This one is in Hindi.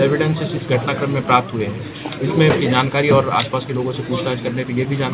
एविडेंसेस इस घटनाक्रम में प्राप्त हुए हैं इसमें की जानकारी और आसपास के लोगों से पूछताछ करने पर यह भी